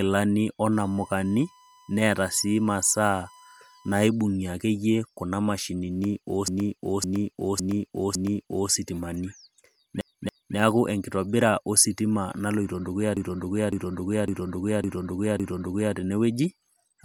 inkilani, o inamukani, neata ake iyie masaa naibung'ie ake iyie kuna mashinini oo sitimani, neku enitobira ositima naloito dukuya tene wueji,